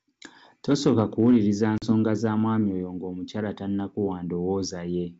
Tosooka kkuwuuliriza nsonga za mwami oyo ng'omukyala tannakuwa ndowooza ye.